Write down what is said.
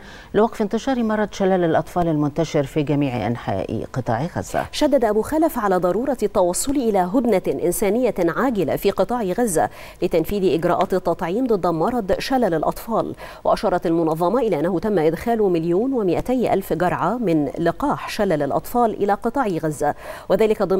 لوقف انتشار مرض شلل الأطفال المنتشر في جميع أنحاء قطاع غزة شدد أبو خلف على ضرورة التوصل إلى هدنة إنسانية عاجلة في قطاع غزة لتنفيذ إجراءات التطعيم ضد مرض شلل الأطفال وأشارت المنظمة إلى أنه تم إدخال مليون ومئتي ألف جرعة من لقاح شلل الأطفال إلى قطاع غزة وذلك ضمن